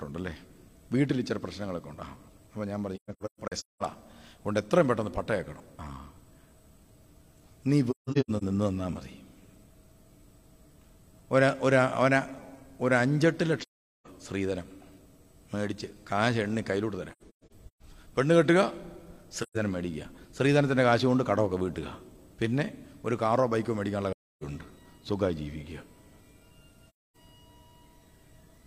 ബുദ്ധിമുട്ടുണ്ടല്ലേ വീട്ടിൽ ഇച്ചിരി പ്രശ്നങ്ങളൊക്കെ ഉണ്ടാകും അപ്പോൾ ഞാൻ പറഞ്ഞു ഇങ്ങനെ കുറേ പ്രശ്നങ്ങളാണ് അതുകൊണ്ട് എത്രയും പെട്ടെന്ന് പട്ടയക്കണം ആ നീ വെറുതെ ഒന്ന് നിന്ന് തന്നാൽ മതി ഒരാ ഒരാ അവന ഒരു അഞ്ചെട്ട് ലക്ഷം സ്ത്രീധനം മേടിച്ച് കാശ് എണ്ണി കയ്യിലോട്ട് തരാം പെണ്ണ് കെട്ടുക സ്ത്രീധനം മേടിക്കുക സ്ത്രീധനത്തിൻ്റെ കാശ് കൊണ്ട് കടമൊക്കെ വീട്ടുക പിന്നെ ഒരു കാറോ ബൈക്കോ മേടിക്കാനുള്ള ഉണ്ട് സുഖമായി ജീവിക്കുക